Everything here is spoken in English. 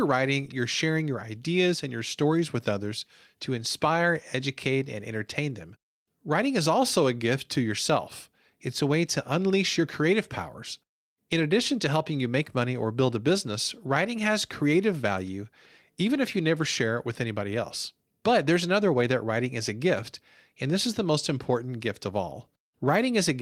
writing, you're sharing your ideas and your stories with others to inspire, educate, and entertain them. Writing is also a gift to yourself. It's a way to unleash your creative powers in addition to helping you make money or build a business, writing has creative value, even if you never share it with anybody else. But there's another way that writing is a gift, and this is the most important gift of all. Writing is a